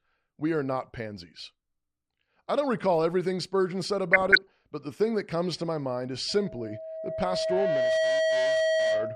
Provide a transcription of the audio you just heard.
we are not pansies. I don't recall everything Spurgeon said about it, but the thing that comes to my mind is simply that pastoral ministry is hard